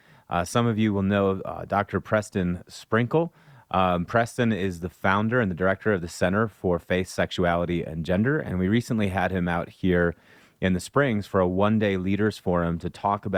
Uh, some of you will know uh, Dr. Preston Sprinkle. Um, Preston is the founder and the director of the Center for Faith, Sexuality, and Gender. And we recently had him out here in the Springs for a one day leaders forum to talk